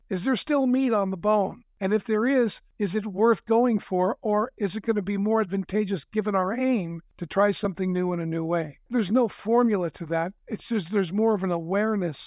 Is there still meat on the bone? And if there is, is it worth going for, or is it going to be more advantageous given our aim to try something new in a new way? There's no formula to that. It's just there's more of an awareness